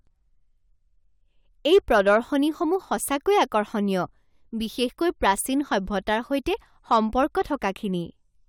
এই প্ৰদৰ্শনীসমূহ সঁচাকৈয়ে আকৰ্ষণীয়, বিশেষকৈ প্ৰাচীন সভ্যতাৰ সৈতে সম্পৰ্ক থকাখিনি।